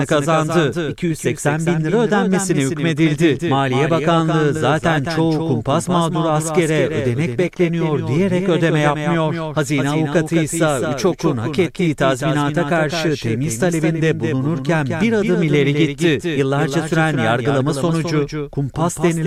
kazandı. 280 bin lira ödenmesine hükmedildi. Maliye Bakanlığı zaten çoğu kumpas mağduru askere ödenek bekleniyor diyerek ödeme yapmıyor. Hazine avukatı ise 3 okun hak ettiği tazminata karşı temiz talebinde bulunurken bir adım ileri gitti. Yıllarca süren yargılama sonucu kumpas